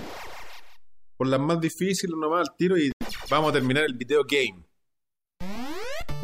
por las más difíciles nomás al tiro y vamos a terminar el video game.